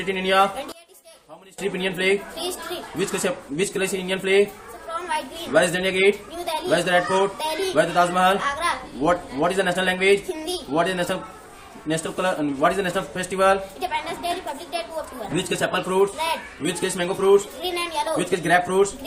states in India? Twenty-eight states. How many strip Indian flag? Three strip. Which color? Which color is Indian flag? Where is the India Gate? New Delhi. Where is the Red Fort? Delhi. Where is the Taj Mahal? Agra. What What is the national language? Hindi. What is the national national color? And what is the national festival? Independence Day, Republic Day, 2 October. Which gives apple fruits? Red. Which gives mango fruits? Green and yellow. Which gives grape fruits?